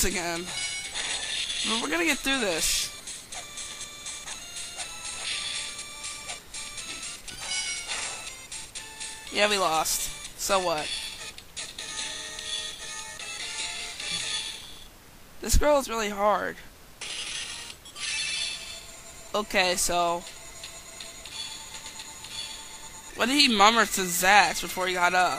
again. But we're gonna get through this. Yeah, we lost. So what? This girl is really hard. Okay, so... What did he mummer to Zatch before he got up?